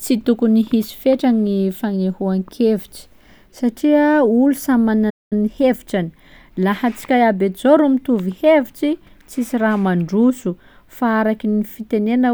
tsy tokony hisy fetrany gny fanehoan-kevitsy satria olo samy manana ny hevitrany, laha tsika iaby zao rô mitovy hevitsy, tsisy raha mandroso fa araky gny fitenena